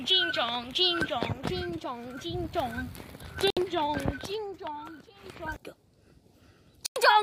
金钟，金钟，金钟，金钟，金钟，金钟，金钟。